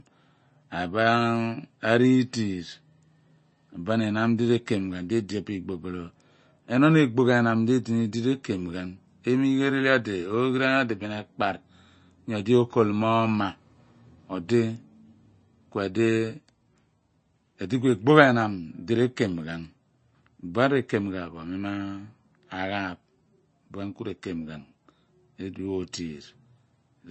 abuo ariitiir abuen ihnam di rekem di edi epe igbogolo phe ehnon egbogh ehnam edini di re/kem ghan ereele odi r'oghiiriany odi bin akpar nyodi okol mo ooma edi ku egbogh ehnam r/kem ghan iphen rekem ghan bo ni maghaaph idiph otiir